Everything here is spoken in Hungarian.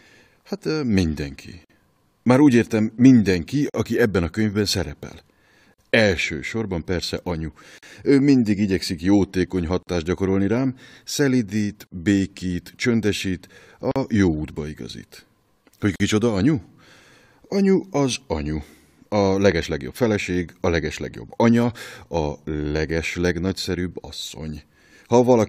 Hát mindenki. Már úgy értem, mindenki, aki ebben a könyvben szerepel. Elsősorban persze anyu. Ő mindig igyekszik jótékony hatást gyakorolni rám, szelidít, békít, csöndesít, a jó útba igazít. Hogy kicsoda anyu? Anyu az anyu a legeslegjobb feleség, a legeslegjobb anya, a legeslegnagyszerűbb asszony. Ha valaki